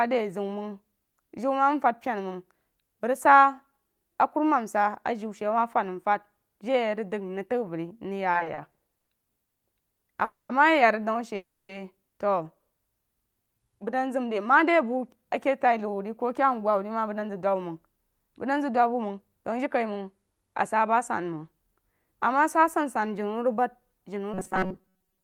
de zeun məng diw wuh ma nəng fad pyena məng bu ri sah a kurumam sah a jiw shi a wuh fad nəng fad je a rig dəng mrig tag avər mrig ya yak ama yi yak rig dəng a she to məng dən zam de ma di bu a keh taí nou wuh rí ko a keh aguawu rí ma zak dub wuh ri məng məng dən zak dub wuh məng dəng jirkaiməng a sah ba san məng ama sah asan san jeni wuh ríg bən jeni wuh rig san